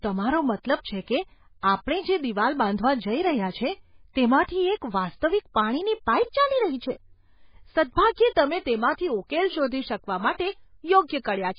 તમારો મતલબ છે કે આપણે જે દિવાલ બાંધવા જઈ રહ્યા છીએ તેમાંથી એક વાસ્તવિક પાણીની પાઇપ ચાલી રહી છે? સદ્ભાગ્યે, તમે તેમાંથી ઉકેલ શોધી શકવા માટે યોગ્ય કડિયા